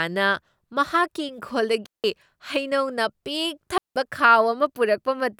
ꯀꯥꯀꯥꯅ ꯃꯍꯥꯛꯀꯤ ꯏꯪꯈꯣꯜꯗꯒꯤ ꯍꯩꯅꯧꯅ ꯄꯤꯛ ꯊꯟꯕ ꯈꯥꯎ ꯑꯃ ꯄꯨꯔꯛꯄ